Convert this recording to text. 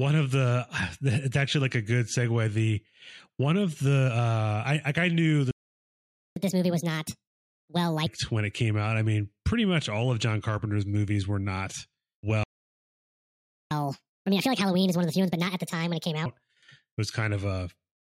one of the it's actually like a good segue. The one of the uh I like I knew that this movie was not well liked when it came out. I mean, pretty much all of John Carpenter's movies were not well I mean, I feel like Halloween is one of the few ones, but not at the time when it came out. It was kind of a